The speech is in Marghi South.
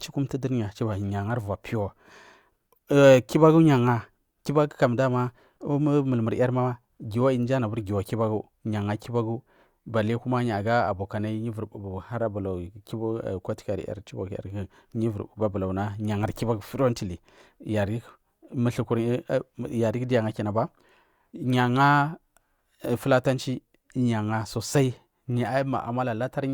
chikumtu duri ya chiba vwa piwa alkibagu yu anga kibaagu dama umulmurya mji anu aburi giwa kibagu balai yu aga abokanai yu ivur bubu abalauwu kautikari chibokyar yu ivur mbu laguna yu angari kibagu fluently mathukuryi yarigu giu achukina bay u anga fulafanci yu anga sosai yu armu amala yu